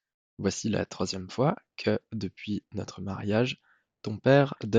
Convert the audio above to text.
Voici la troisième fois que, depuis notre mariage, ton père donne